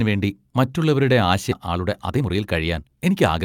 വേണ്ടി മറ്റുള്ളവരുടെ ആശയങ്ങൾ ആളുടെ അതേ മുറിയിൽ കഴിയാൻ എനിക്ക്